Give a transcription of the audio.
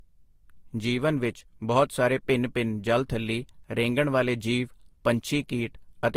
ਜੀਵਨ ਵਿਚ ਬਹੁਤ ਸਾਰੇ ਭਿੰਨ ਭਿੰਨ ਜਲਥਲੀ ਰੇਂਗਣ ਵਾਲੇ ਜੀਵ ਪੰਛੀ ਕੀਟ ਅਤੇ